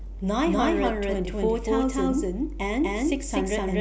nine hundred twenty four thousand and six hundred